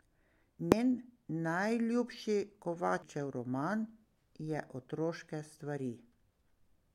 Njen najljubši Kovačičev roman je Otroške stvari.